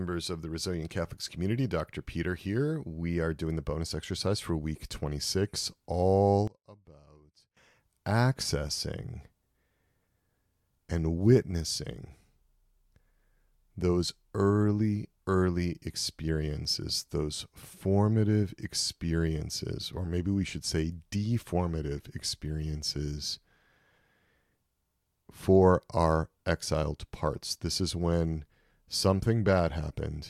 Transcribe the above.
members of the Resilient Catholics community. Dr. Peter here. We are doing the bonus exercise for week 26, all about accessing and witnessing those early, early experiences, those formative experiences, or maybe we should say deformative experiences for our exiled parts. This is when something bad happened